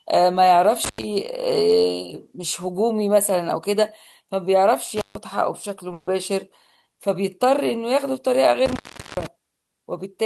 آه، ما يعرفش آه، مش هجومي مثلا او كده ما بيعرفش ياخد حقه بشكل مباشر فبيضطر انه ياخده بطريقة غير